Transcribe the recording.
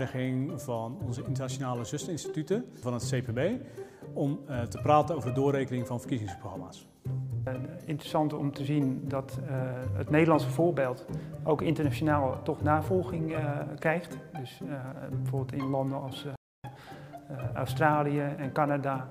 afvaardiging van onze internationale zusterinstituten van het CPB om eh, te praten over de doorrekening van verkiezingsprogramma's. Eh, interessant om te zien dat eh, het Nederlandse voorbeeld ook internationaal toch navolging krijgt. Dus bijvoorbeeld in landen als uh, Australië en Canada,